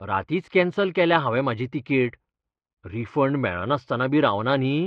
रातींच cancel केल्या हांवें म्हाजी तिकेट. रिफंड मेळनासतनाबी रावना न्ही?